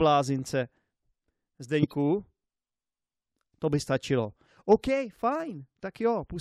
blázince. Zdeňku, to by stačilo. OK, fajn, tak jo,